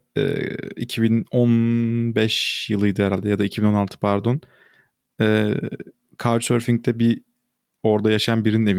e, 2015 yılıydı herhalde ya da 2016 pardon. E, Couchsurfing'de bir orada yaşayan birinin